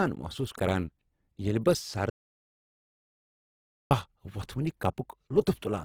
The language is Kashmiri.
محسوس کران ییٚلہ بہٕ سرد بہہ وۄتھونہ کپک لطف تلان